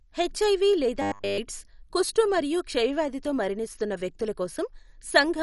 HIV లేదా AIDS, కుష్టు మరియు క్షయవ్యాధితో మరణిస్తున్న వ్యక్తుల కోసం సంఘం